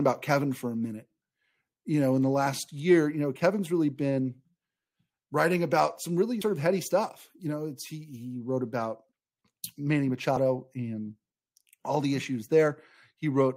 about Kevin for a minute. You know, in the last year, you know, Kevin's really been writing about some really sort of heady stuff. You know, it's he he wrote about Manny Machado and all the issues there he wrote